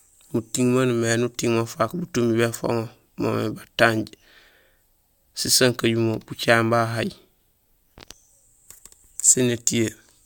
Muting maan umimé éni uting mo ufaak butumi béfoŋo mo moomé batanj, sisankajumo, bucaŋéén bahay, sén étiyee.